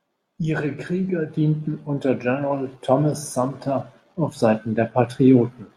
Ihre Krieger dienten unter General Thomas Sumter auf Seiten der Patrioten.